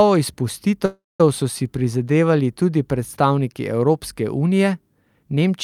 izpustitev so si prizadevali tudi predstavniki Evropske unije, Nemčije,